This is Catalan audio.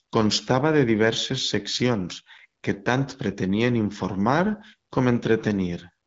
Constava de diverses seccions, que tant pretenien informar com entretenir.